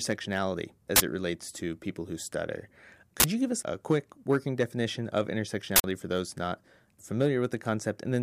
intersectionality as it relates to people who stutter. Could you give us a quick working definition of intersectionality for those not familiar with the concept and then